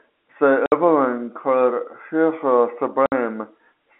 so everyone could hear her sublime